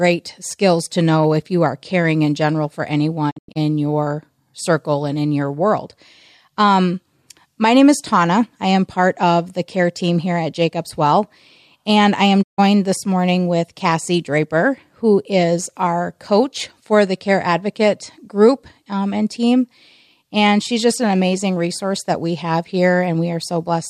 great skills to know if you are caring in general for anyone in your circle and in your world. Um, my name is Tana. I am part of the care team here at Jacobs Well, and I am joined this morning with Cassie Draper, who is our coach for the Care Advocate group um, and team. And she's just an amazing resource that we have here. And we are so blessed